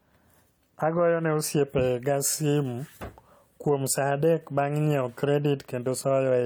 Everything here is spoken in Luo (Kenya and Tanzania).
Agoyo ne osiepe ga sim kuom saa adek bang' nyiew kredit kendo soyo